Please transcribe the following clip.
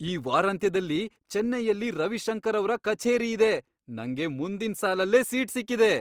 ಈ ವಾರಾಂತ್ಯದಲ್ಲಿ ಚೆನ್ನೈಯಲ್ಲಿ ರವಿಶಂಕರ್ ಅವ್ರ ಕಛೇರಿ ಇದೆ! ನಂಗೆ ಮುಂದಿನ್ ಸಾಲಲ್ಲೇ ಸೀಟ್ ಸಿಕ್ಕಿದೆ!